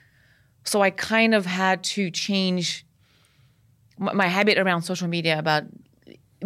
so i kind of had to change my habit around social media about